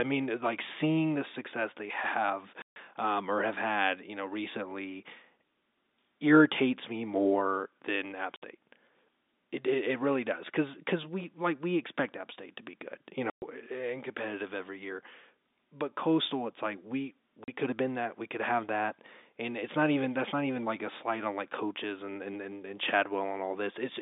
mean like seeing the success they have um, or have had you know recently irritates me more than app state it, it, it really does because because we like we expect App State to be good, you know, and competitive every year. But Coastal, it's like we we could have been that, we could have that, and it's not even that's not even like a slight on like coaches and and and, and Chadwell and all this. It's